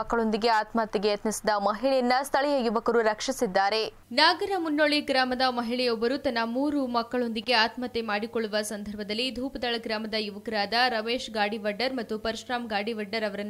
ಮಕ್ಕಳೊಂದಿಗೆ ಆತ್ಮಹತ್ಯೆಗೆ ಯತ್ನಿಸಿದ ಮಹಿಳೆಯನ್ನ ಸ್ಥಳೀಯ ಯುವಕರು ರಕ್ಷಿಸಿದ್ದಾರೆ ನಾಗರ ಮುನ್ನೋಳಿ ಗ್ರಾಮದ ಮಹಿಳೆಯೊಬ್ಬರು ತನ್ನ ಮೂರು ಮಕ್ಕಳೊಂದಿಗೆ ಆತ್ಮಹತ್ಯೆ ಮಾಡಿಕೊಳ್ಳುವ ಸಂದರ್ಭದಲ್ಲಿ ಧೂಪದಳ ಗ್ರಾಮದ ಯುವಕರಾದ ರಮೇಶ್ ಗಾಡಿವಡ್ಡರ್ ಮತ್ತು ಪರಶುರಾಮ್ ಗಾಡಿವಡ್ಡರ್ ಅವರನ್ನ